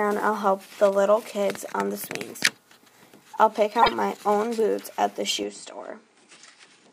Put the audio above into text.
I'll help the little kids on the swings. I'll pick out my own boots at the shoe store.